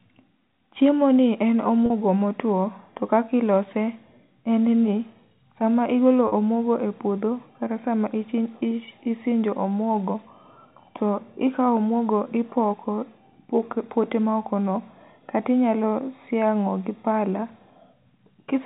Chiemo ni en omwogo motwo, to kakilose en ni. Sama igolo omwogo e puodho kata sama ichi isinjo omwogo to ikawo omwogo ipoko pok pote maoko no. Katinyalo siang'o gi pala, kise